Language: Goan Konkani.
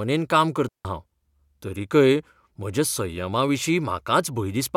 भावनेन काम करतां हांव, तरीकय म्हज्या संयमाविशीं म्हाकाच भंय दिसपाक